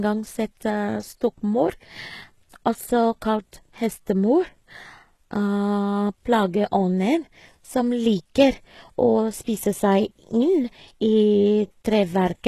gang sett stokkmaur, også kalt hestemaur, plageånden som liker å spise seg inn i treverket?